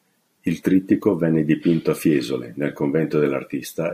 Il trittico venne dipinto a Fiesole, nel convento dell'artista e